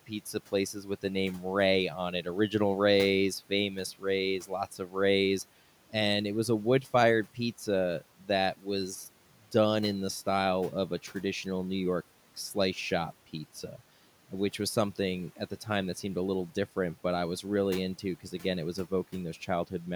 pizza places with the name Ray on it. Original Rays, famous Rays, lots of Rays. And it was a wood fired pizza that was done in the style of a traditional New York slice shop pizza, eh, which was something at the time that seemed a little different, but I was really into because again, it was evoking those childhood